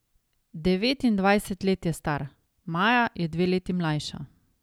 Devetindvajset let je star, Maja je dve leti mlajša.